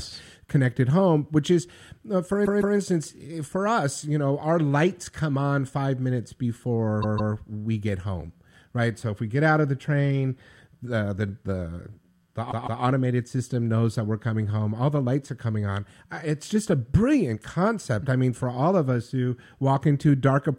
yes. connected home, which is, uh, for instance, for us, you know, our lights come on five minutes before we get home, right? So if we get out of the train, the the, the the automated system knows that we're coming home. All the lights are coming on. Uh, it's just a brilliant concept. I mean, for all of us who walk into dark